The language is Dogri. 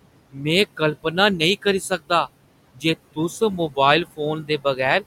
में कल्पना नेईं करी सकदा जे तुस मोबाइल फोन दे बगैर